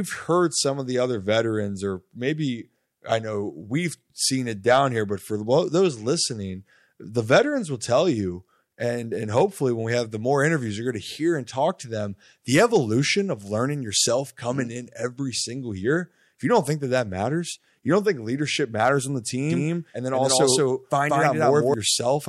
heard some of the other veterans, or maybe I know we've seen it down here, but for those listening, the veterans will tell you. And, and hopefully when we have the more interviews, you're going to hear and talk to them. The evolution of learning yourself coming in every single year. If you don't think that that matters, you don't think leadership matters on the team, and then also finding out more of yourself.